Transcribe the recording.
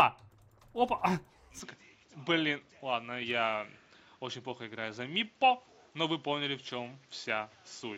Опа! А, сука. Блин, ладно, я очень плохо играю за мипа Но вы поняли, в чем вся суть.